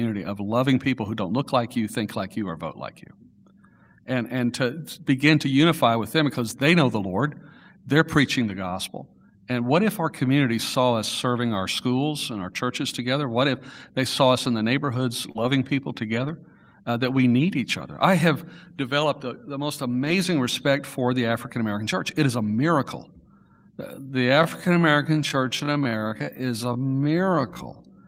of loving people who don't look like you, think like you, or vote like you. And, and to begin to unify with them because they know the Lord, they're preaching the gospel. And what if our community saw us serving our schools and our churches together? What if they saw us in the neighborhoods loving people together? uh, that we need each other. I have developed a, the most amazing respect for the African American church. It is a miracle. The African American church in America is a miracle